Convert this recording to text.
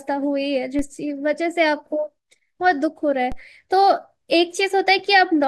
हुई है जिसकी वजह से आपको बहुत दुख हो रहा है तो एक चीज होता है कि आप